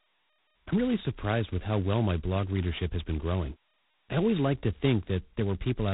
I'm really surprised with how well my blog readership has been growing. I always liked to think that there were people out